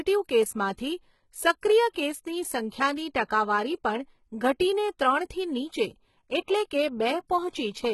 કેસમાંથી સક્રિય કેસની સંખ્યાની ટકાવારી પણ ઘટીને ત્રણથી નીચે એટલે કે બે પહોંચી છે.